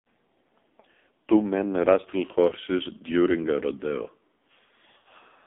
Two men rustle horses during a rodeo.